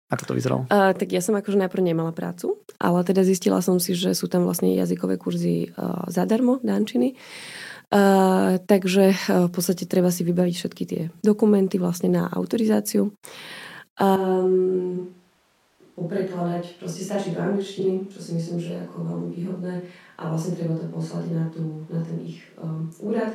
Ako to vyzeralo? Uh, tak ja som akože najprv nemala prácu, ale teda zistila som si, že sú tam vlastne jazykové kurzy uh, zadarmo, dančiny. Uh, takže uh, v podstate treba si vybaviť všetky tie dokumenty vlastne na autorizáciu. Um, poprekladať, proste stačí do angličtiny, čo si myslím, že je ako veľmi výhodné a vlastne treba to poslať na, tú, na ten ich uh, úrad,